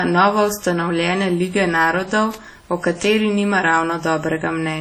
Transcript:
novoustanovljene lige narodov, o kateri nima ravno dobrega